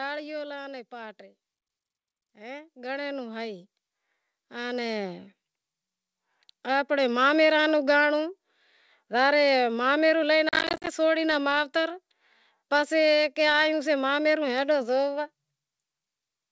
ناڑیا نو پاٹ آنپڑے مامیرو ناں گانڑو سوری ناں مائتر لے آویسوں